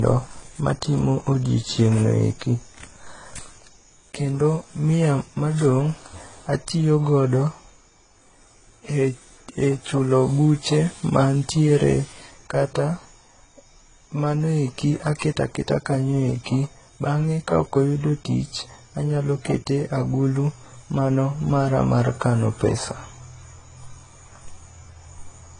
matimo e odiochieng' ni eki kendo mia madong' atiyo godo e chulo buche mantiere kata mano eki aketaketa kanyo e ki. Bang'e kaok oyudo tich anyalo kete e agulu mano mara mar kano pesa.